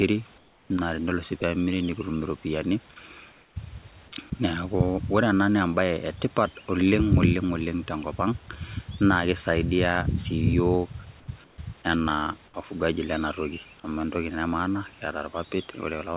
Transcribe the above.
nkirik, naa enidol sii peemiri nikitum iropiani. Neeku ore ena naa embaye e tipat oleng' oleng' oleng' tenkop ang' naake isaidia sii iyiok enaa [cs wafugaji lena toki amu entoki naa e maana neata irpapit ore kulo